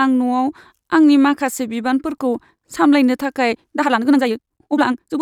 आं न'आव आंनि माखासे बिबानफोरखौ सामलायनो थाखाय दाहार लानो गोनां जायो, अब्ला आं जोबोद